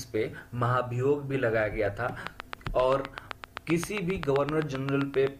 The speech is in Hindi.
पे महाभियोग भी लगाया गया था और किसी भी गवर्नर जनरल पे